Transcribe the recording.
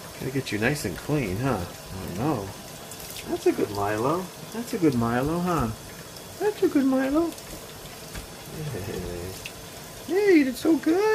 Gotta get you nice and clean, huh? I know. That's a good Milo. That's a good Milo, huh? That's a good Milo. Yay. Yay, you did so good.